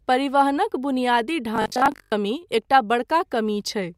परिवहनक बुनियादी ढाँचाक कमी एकटा बड़का कमी छै।